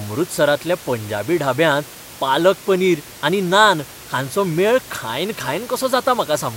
अमृतसरांतल्या पंजाबी ढाब्यांत पालक पनीर आनी नान हांचो मेळ खायन खायन कसो जाता म्हाका